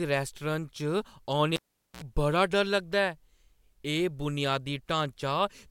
Restaurant च औने बड़ा डर लगदा ऐ। एह् बुनियादी ढांचा